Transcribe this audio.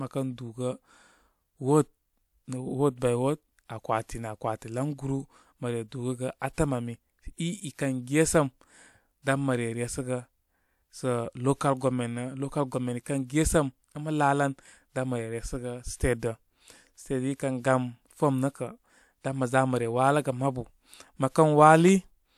məkən dúgə ward nə ward by ward, akwati nə akwati layguru. Mə re dúgəgə atəm ami i, ikən gésəm, dan mə reresəgə sə local government rə ocal government ikən gesəm, ən mə laalan dan mə re resəgə state rə. State i kən gam form nəkə dan mə za mə wato gə mabu mə kən wali,